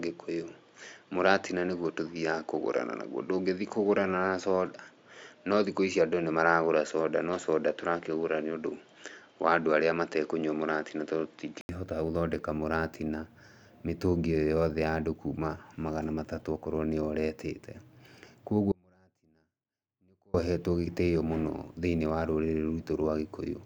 Gikũyũ, mũratina nĩguo tũthiaga kũgũrana naguo, ndũngĩthiĩ kũgũrana na soda. No thikũ ici andũ nĩ maragũtra soda no s soda tũragũra nĩũndũ wa nadũ arĩa matekũnyua mũratina, tondũ tũtingĩkĩhota gũthondeka mũratina mĩtũngĩ-ĩyo yothe ya andũ kuuma magana matatũ akorwo nĩo ũretĩte. Kwoguo ũhetwo gĩtĩo mũno thĩiniĩ wa rũrĩrĩ rũrũ rwitũ rwa Gikũyũ,